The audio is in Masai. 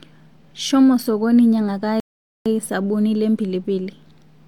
Shomo sokoni nyangakaki saboni lempilipili